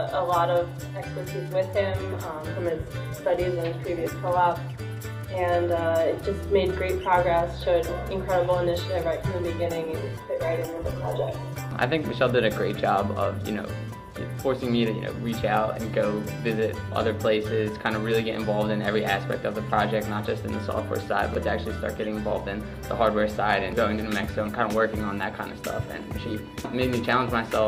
a, a lot of expertise with him um, from his studies and previous co-op, and uh, it just made great progress, showed incredible initiative right from the beginning, and fit right into the project. I think Michelle did a great job of, you know, forcing me to you know, reach out and go visit other places, kind of really get involved in every aspect of the project, not just in the software side, but to actually start getting involved in the hardware side and going to New Mexico and kind of working on that kind of stuff. And she made me challenge myself